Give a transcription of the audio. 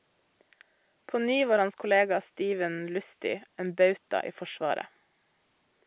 På ny var hans kollega Steven Lustü en bauta i forsvaret.